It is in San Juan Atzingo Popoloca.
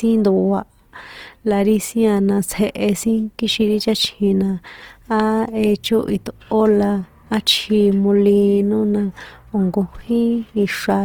sin ndoa, la ri sin a na tsjehe sin kixin ri cháchjin na, a echo itꞌó la á tji molino na o̱ nkojín ixra̱